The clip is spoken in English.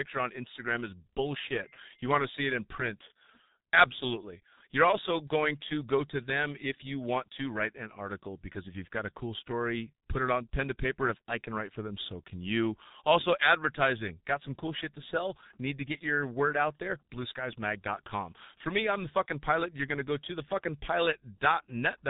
picture on Instagram is bullshit. You want to see it in print. Absolutely. You're also going to go to them if you want to write an article because if you've got a cool story put it on pen to paper. If I can write for them, so can you. Also, advertising. Got some cool shit to sell? Need to get your word out there? BlueSkiesMag.com. For me, I'm the fucking pilot. You're going to go to the fucking pilot.net.